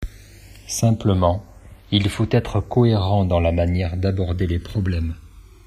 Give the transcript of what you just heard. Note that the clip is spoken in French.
Simplement, il faut être cohérent dans la manière d’aborder les problèmes.